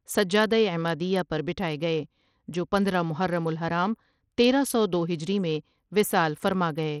سجادۂ عمادیہ پر بٹھائے گئے جوپندرہ ؍محرم الحرام تیرہ سو دوہجری میں وصال فرما گئے۔